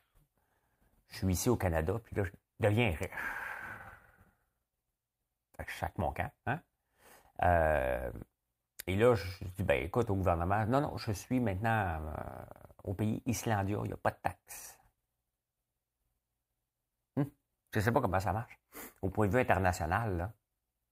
je suis ici au Canada, puis là, je deviens riche. Fait mon camp, hein? Et là, je dis, ben écoute, au gouvernement, non, non, je suis maintenant euh, au pays islandien, il n'y a pas de taxes. Hum? je ne sais pas comment ça marche. Au point de vue international, là,